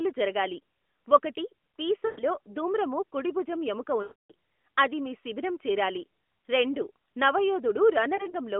జరగాలి. ఒకటి పీసాలో ధూమ్రము ఖుడి భుజం ఎముక , అది మీ శిబిరం చేరాలి. రెండు నవయోధుడు రణరంగం